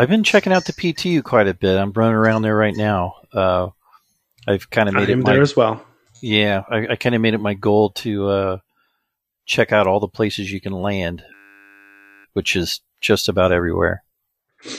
I've been checking out the PTU quite a bit. I'm running around there right now. Uh, I've kind of made I it my, there as well. Yeah, I, I kind of made it my goal to uh, check out all the places you can land, which is just about everywhere.